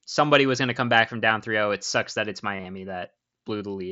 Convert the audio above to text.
somebody was going to come back from down 3-0. It sucks that it's Miami that blew the lead.